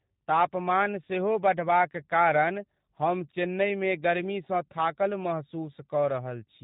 तापमान सेहो बढ़बाक कारण हम चेन्नइमे गर्मीसँ थाकल महसूस कऽ रहल छी।